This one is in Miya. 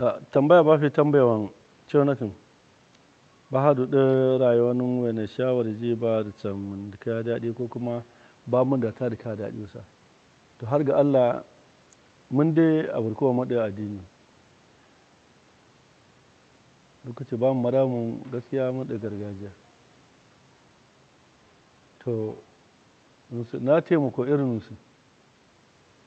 A- tamba ya ba fiya tambewan conakɨn ba hadu ɗo rayuwa nuwɨn wena shawari ji badu tsan mɨn dɨkaya daɗi ko kuma ba mɨnda ta dɨkaya daɗi wasa to har ga allah mɨn dai a vurkuwan ma ɗo addiniyu lokaci bamun mara ghamuwin gaskiya mɨn ɗo gargajiya to ghɨnsɨ ɨna taimako irin nusi